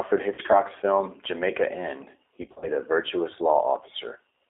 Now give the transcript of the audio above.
Alfred Hitchcock's film "Jamaica Inn", he played a virtuous law officer.